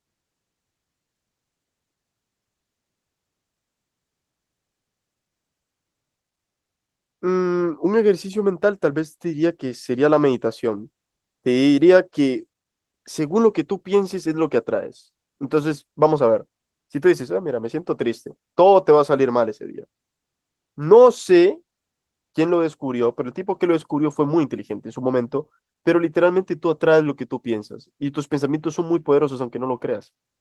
Mm, un ejercicio mental tal vez te diría que sería la meditación. Te diría que según lo que tú pienses es lo que atraes. Entonces, vamos a ver. Si tú dices, ah, mira, me siento triste, todo te va a salir mal ese día. No sé quién lo descubrió, pero el tipo que lo descubrió fue muy inteligente en su momento, pero literalmente tú atraes lo que tú piensas y tus pensamientos son muy poderosos aunque no lo creas.